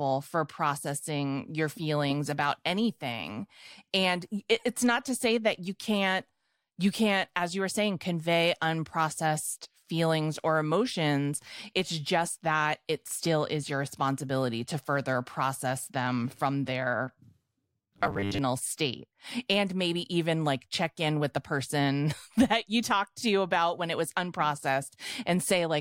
for processing your feelings about anything. And it's not to say that you can't, you can't, as you were saying, convey unprocessed feelings or emotions. It's just that it still is your responsibility to further process them from their original state and maybe even like check in with the person that you talked to about when it was unprocessed and say like